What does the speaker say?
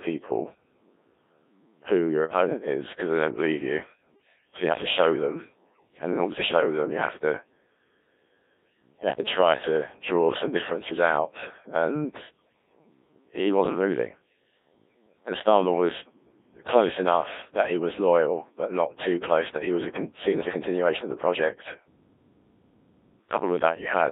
people who your opponent is because they don't believe you. So you have to show them. And in order to show them, you have to you have to try to draw some differences out. And he wasn't moving. And Starmer was close enough that he was loyal, but not too close that he was con- seen as a continuation of the project. Coupled with that, you had